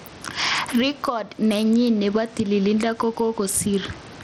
Record nenyin nebo tililido kokokisir.